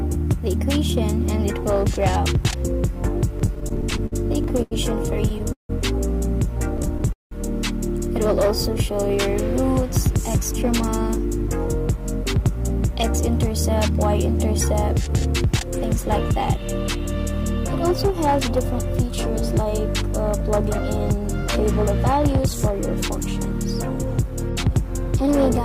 the equation and it will graph the equation for you will also show your roots, extrema, x-intercept, y-intercept, things like that. It also has different features like uh, plugging in table of values for your functions. Anyway